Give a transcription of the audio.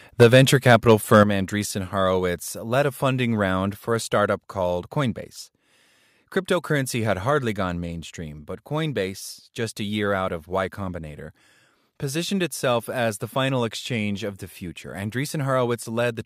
the venture capital firm Andreessen Horowitz led a funding round for a startup called Coinbase. Cryptocurrency had hardly gone mainstream, but Coinbase, just a year out of Y Combinator, positioned itself as the final exchange of the future. Andreessen Horowitz led the